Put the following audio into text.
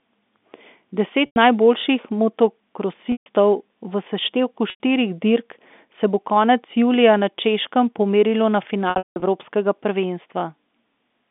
Deset najboljših motokrosistov v seštevku štirih dirk se bo konec julija na Češkem pomerilo na finalu evropskega prvenstva.